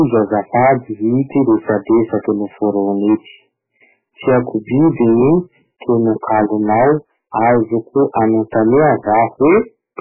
azafady ity resadresaky noforony ity: Tiako biby ny tonokalonao. Azoko anotania va hoe.